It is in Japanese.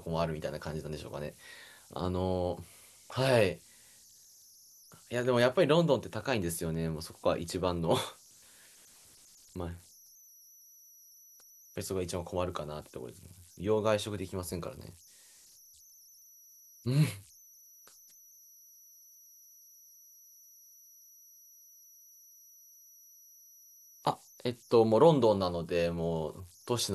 こもあるみたいな感じなんでしょうかね。あのーはい。いや、でもやっぱりロンドンって高いんですよね。もうそこが一番の まあペソが一番困るかなってところですね。洋外食できませんからね。うん。あ、えっと、もうロンドンなので、もう都市の